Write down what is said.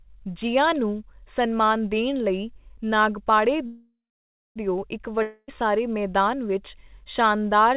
ਜ਼ਿਆ ਨੂੰ ਸਨਮਾਨ ਦੇਣ ਲਈ ਨਾਗਪਾੜੇ ਦਿਓ ਇਕ ਸਾਰੇ ਮੈਦਾਨ ਵਿਚ ਸ਼ਾਨਦਾਰ